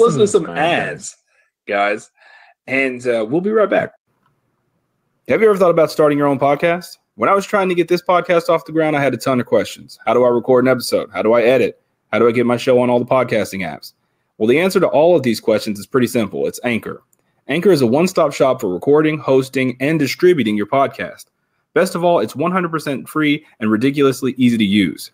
listen, to some ads, guys, guys and uh, we'll be right back. Have you ever thought about starting your own podcast? When I was trying to get this podcast off the ground, I had a ton of questions. How do I record an episode? How do I edit? How do I get my show on all the podcasting apps? Well, the answer to all of these questions is pretty simple it's Anchor. Anchor is a one stop shop for recording, hosting, and distributing your podcast. Best of all, it's 100% free and ridiculously easy to use.